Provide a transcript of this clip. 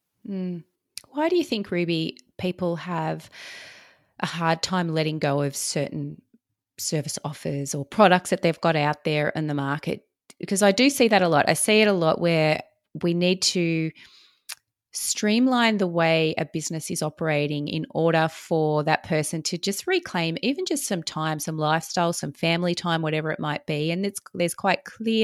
Mm. Why do you think, Ruby, people have a hard time letting go of certain service offers or products that they've got out there in the market? Because I do see that a lot. I see it a lot where we need to streamline the way a business is operating in order for that person to just reclaim even just some time some lifestyle some family time whatever it might be and it's there's quite clear